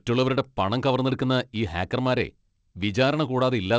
മറ്റുള്ളവരുടെ പണം കവർന്നെടുക്കുന്ന ഈ ഹാക്കർമാരെ വിചാരണ കൂടാതെ